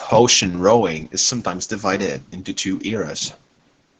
ocean rowing is sometimes divided into two eras.